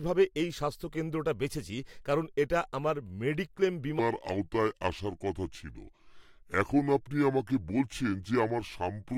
এই স্বাস্থ্য কেন্দ্রটা বেছেছি কারণ এটা আমার মেডিক্লেল বীমার আওতায় আসার কথা ছিল। এখন আপনি আমাকে বলছেন যে আমার সাম্প্রতিক